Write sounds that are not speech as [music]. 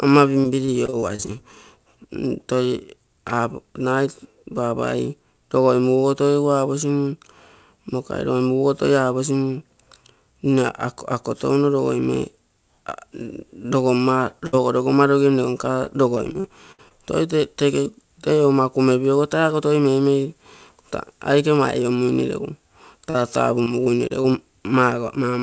ama pinpiri iouasi toi [hesitation] nagai papai logoimuguo go toi egu aposi, mokai logoimu guogo toi aposi mm mne ako touno logoime. [hesitation] logomma rogo logomma logio mnego nka rogoimio. toi tege, tee oumaku mepiogo tai ako toi meimei aike ama ioiomuine regu tata pumu guine regu